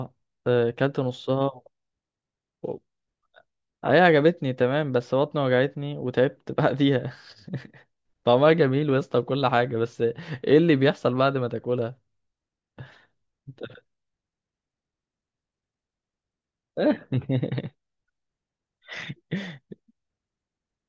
آه، كلت نصها و- هي عجبتني تمام بس بطني وجعتني وتعبت بعديها طعمها جميل ويسطا وكل حاجة بس ايه اللي بيحصل بعد ما تاكلها